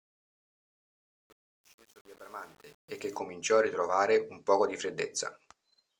Fu soltanto dopo aver ridisceso via Bramante e che cominciò a ritrovare un poco di freddezza.